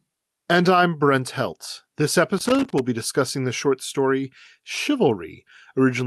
And I'm Brent Helt. This episode, we'll be discussing the short story Chivalry, originally